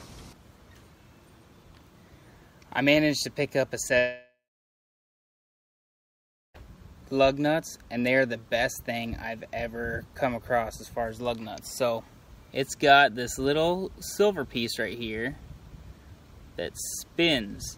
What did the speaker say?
I managed to pick up a set lug nuts and they're the best thing I've ever come across as far as lug nuts. So it's got this little silver piece right here that spins,